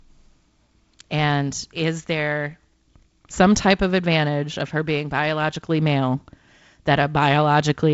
And is there some type of advantage of her being biologically male that a biologically,